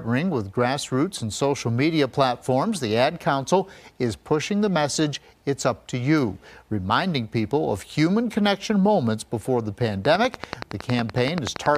partnering with grassroots and social media platforms. The Ad Council is pushing the message, it's up to you, reminding people of human connection moments before the pandemic. The campaign is